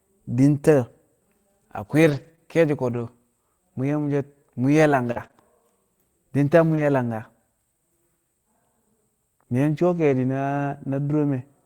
di̱ ta a kwi̱r ke̱e̱shi̱ ko̱du̱ mu̱ ye̱ mu̱ so̱ mu̱ ye̱ langka di̱ ta mu̱ ye̱ langka, mi̱ yang su̱wo̱ ke̱e̱di̱ na dure me̱